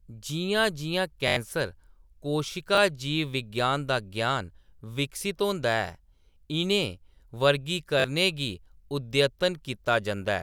जिʼयां-जिʼयां cancer कोशिका जीव विज्ञान दा ग्यान विकसत होंदा ऐ, इʼनें वर्गीकरणें गी अद्यतन कीता जंदा